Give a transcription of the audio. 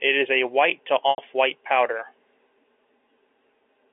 it is a white to off-white powder.